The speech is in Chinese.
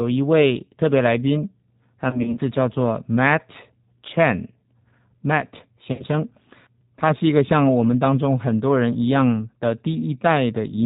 一位特别来宾，他的名字叫做 Matt Chen，Matt 先生，他是一个像我们当中很多人一样的第一代的移